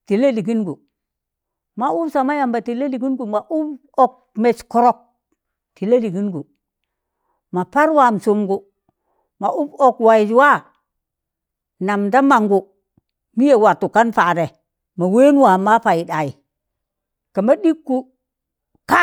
tị la'lịịgịngụ, ma ụb sama yamba ti lalịịgịngụ, ma ụb ọk mẹs kọrọk tị la'lịịgịngụ, ma par waam sụmgụ ma ụb ọk waịz waa, nam da mangụ mịyẹ watụ kan paɗe ma wẹẹn waa ma paịɗaị ka ma ɗikkụ kaị,